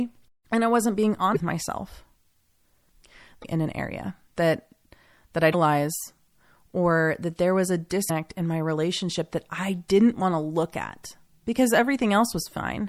and I wasn't being honest with myself, in an area, that that I realize or that there was a disconnect in my relationship that I didn't want to look at because everything else was fine.